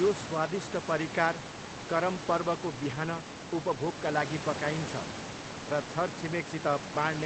यो स्वादिष्ट परिकार करम पर्वको बिहान उपभोगका लागि पकाइन्छ र छरछिमेकसित बाँड्ने